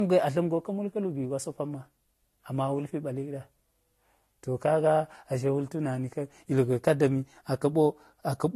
kangwe adla̱m go ka̱ mul ka̱ hibii gwa so pamma, ama wulpi ɓalik ɗa, to kaga ashe wul tunani ka̱n ilgwe ka̱ da̱mi aka̱ ɓo, aka̱